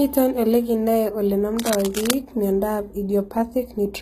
Mito ole kinae ole namdoi pich miondop idiopathic